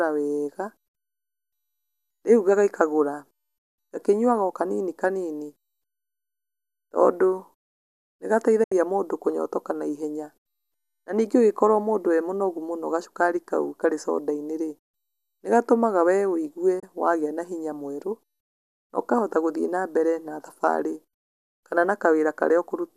weega, rĩu ngagĩkagũra, ngakĩnyuaga kanini kanini, tondũ nĩ gateithagia mũndũ kũnyotoka naihenya, na ningĩ ũngĩkorwo mũndũ e mũnogu mũno gacukari kau karĩ gacoda-inĩ rĩ, nĩ gatũmaga we wĩgwe wagĩa nahinya mwerũ, nokahota gũthiĩ na mbere na thabarĩ, kana na kawĩra karĩa kũrutaga.